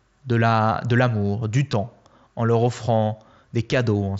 de l'amour, du temps, en leur offrant des cadeaux en